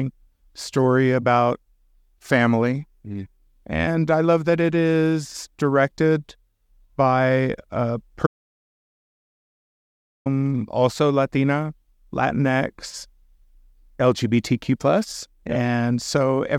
story about family. Mm. And I love that it is directed by a film, also Latina, Latinx, LGBTQ plus, yeah. and so